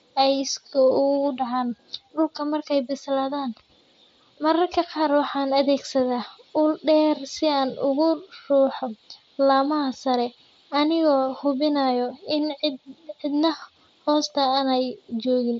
ay iskii uga dhacaan dhulka markay bislaadaan. Mararka qaar waxaan adeegsadaa ul dheer si aan uga ruxo laamaha sare, anigoo hubinaya in cidna hoosta aanay joogin.